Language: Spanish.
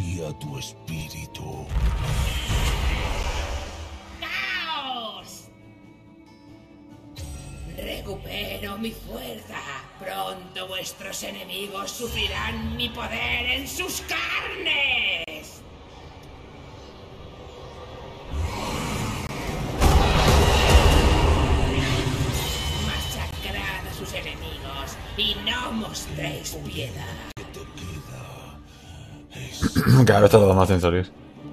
Los enemigos sufrirán mi poder en sus carnes. Masacrad a sus enemigos y no mostréis piedad. Cada está todo más sin salir.